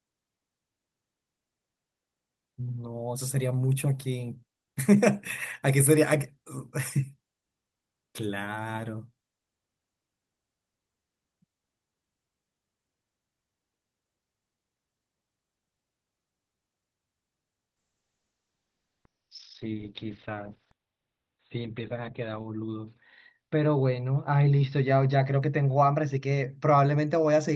No, eso sería mucho aquí. Aquí sería... aquí- Claro, sí, quizás. Sí, empiezan a quedar boludos. Pero bueno, ay, listo, ya, ya creo que tengo hambre, así que probablemente voy a seguir